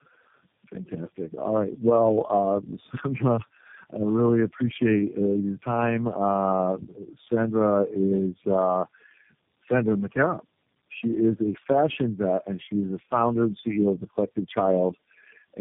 Fantastic. All right. Well, uh, Sandra, I really appreciate uh, your time. Uh, Sandra is uh, Sandra McCarran. She is a fashion vet and she is a founder and CEO of The Collective Child.